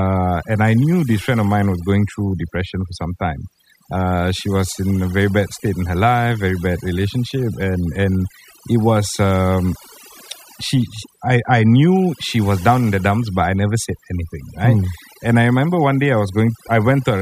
Uh, and I knew this friend of mine was going through depression for some time. Uh, she was in a very bad state in her life, very bad relationship, and and it was um, she, she, I, I knew she was down in the dumps, but I never said anything, right? Mm. And I remember one day I was going, I went to a